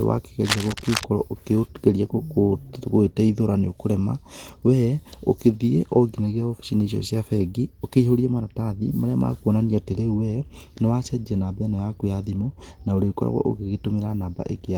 wakĩgeria gũgĩkorwo ũkĩũgeria gũgĩteithũra nĩ ũkũrema, we, ũgĩthiĩ o nginyagia obici-inĩ icio cia bengi, ũkĩihũrie maratathi marĩa ma kuonania atĩ rĩu we, nĩ wacenjia namba ĩno yaku ya thimũ na ũrĩkoragwo ũgĩtũmĩra namba ĩngĩ